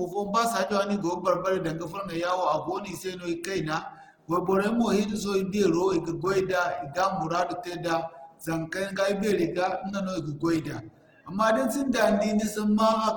barfoyaŋ ba saajo ra no i go bar-bare daŋga fulaŋay yawo a goono i se ikayna. Wayborey mo i hisuwa i beero i ga gway da i ga muraadu te da, zaŋka kayna ga i beeri ga iŋga no i ga gway da. Amma din sinda ni di ni si ma a